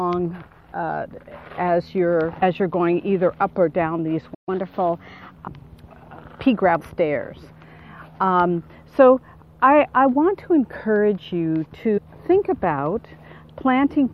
along uh, as you're as you're going either up or down these wonderful pea gravel stairs. Um, so I, I want to encourage you to think about planting